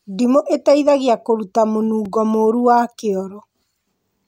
Ndimũ iteithagia kũruta mũnongo mũro wa kĩoro